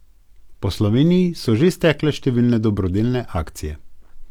Po Sloveniji so že stekle številne dobrodelne akcije.